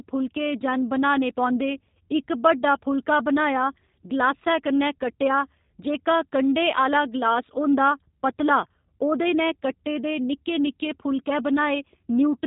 फुलके जन बनाने पौंदे इक्क बड्डा फुलका बनाया गलासै कन्नै कट्टेआ जेह्का कंढै आह्‌ला गलास होंदा पतला ओह्दे नै कट्टे दे निक्के निक्के फुलके बनाए न्यूट्री